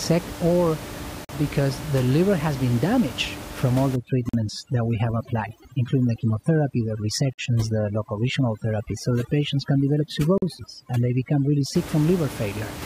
resect or because the liver has been damaged from all the treatments that we have applied, including the chemotherapy, the resections, the local regional therapy. So the patients can develop cirrhosis and they become really sick from liver failure